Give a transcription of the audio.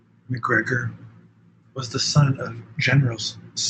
MacGregor was the son of General Sir